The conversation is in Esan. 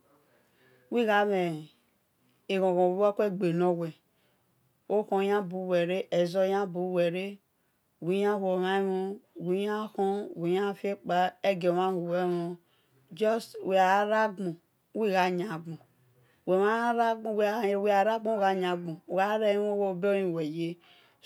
wi gha mhe eghon ghon bhu we̱kuegenor weh okhon yan buweh re̱ wi-yan huo mhan mhon wil yan khon wil yan fie-kpa wi yan gio mhan hul weh mhon just weh ra-gbon wi-gha yian gbon wegha relimhi wi len weh odelimhi weh ye